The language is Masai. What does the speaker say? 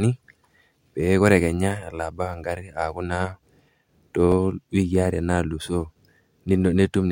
pee oore keenya eelo abau egari aaku naa iwikii aare nalusoo nitum